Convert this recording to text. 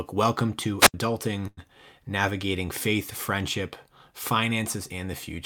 Welcome to Adulting Navigating Faith, Friendship, finances, and the future.